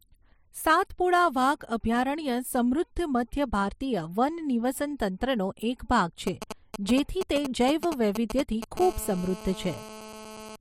સાતપુડા વાઘ અભયારણ્ય સમૃદ્ધ મધ્ય ભારતીય વન નિવસનતંત્રનો એક ભાગ છે, જેથી તે જૈવ વૈવિધ્યથી ખૂબ સમૃદ્ધ છે.